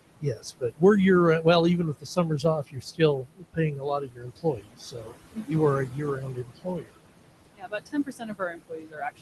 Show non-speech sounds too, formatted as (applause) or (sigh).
(laughs) yes, but we're your uh, well, even with the summers off, you're still paying a lot of your employees, so mm-hmm. you are a year-round employer. Yeah, about 10% of our employees are actually